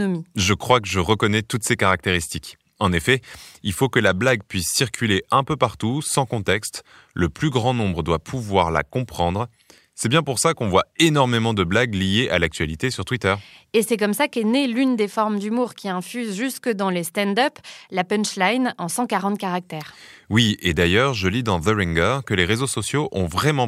Je crois que je reconnais toutes ces caractéristiques. En effet, il faut que la blague puisse circuler un peu partout, sans contexte, le plus grand nombre doit pouvoir la comprendre, c'est bien pour ça qu'on voit énormément de blagues liées à l'actualité sur Twitter. Et c'est comme ça qu'est née l'une des formes d'humour qui infuse jusque dans les stand-up, la punchline en 140 caractères. Oui, et d'ailleurs, je lis dans The Ringer que les réseaux sociaux ont vraiment